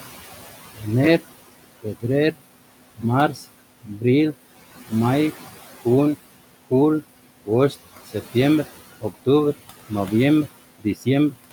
Ener, febrer, mars, bril, may, jun, jul, goxd, septiembr, oktubr, nobiembr, disiembr.